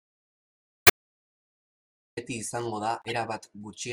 beti izango da erabat